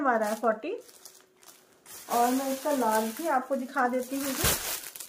आ रहा है फोर्टी और मैं इसका लार्ज भी आपको दिखा देती हूँ जी